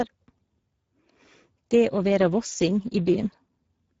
Det å vera vossing i by'n.